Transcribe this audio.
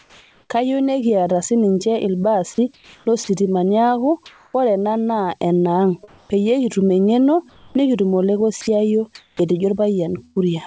Kiyieu nekiata sininje ilbaasi lositima, neeku ore ena naa enaang' peyie kitum eng'eno nekitum olekosiayo," Etejo Olpayian Kuria.